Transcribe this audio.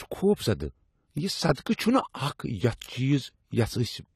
خوفزدہ۔ یہ صدقہٕ چھنہٕ اکھ یتھ چیز یس ٲسۍ